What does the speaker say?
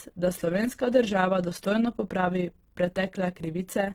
da slovenska država dostojno popravi pretekle krivice